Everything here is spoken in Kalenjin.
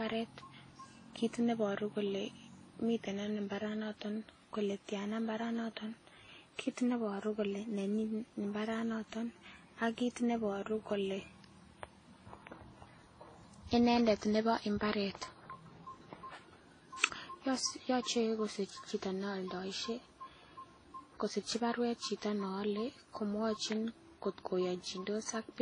mbareet kiit nebo kole miten ano mbaraat noton kole tyana mbaraat noton kit neboru kole nenyin mbaraat noton, ak kiit neboru koleinendet nebo mbareet, yoche kosirchi chito neoldoishe kosirchi barweet chito neole komwonchin kot koyonchindos ak